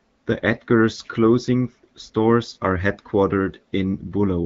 The Edgars clothing stores are headquartered in